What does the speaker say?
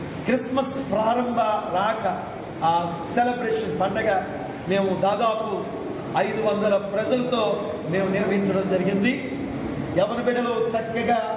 Christmas ప్రారంభ రాక ఆ సెలబ్రేషన్ పండగ మేము దాదాపు ఐదు వందల ప్రజలతో మేము నిర్వహించడం జరిగింది ఎవరి బిడ్డలు చక్కగా